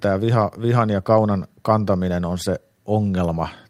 tämä viha, vihan ja kaunan kantaminen on se ongelma